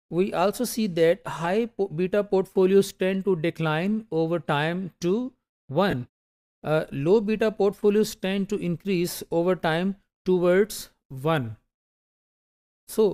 we also see that high beta portfolios tend to decline over time to 1. Uh, low beta portfolios tend to increase over time towards 1. So,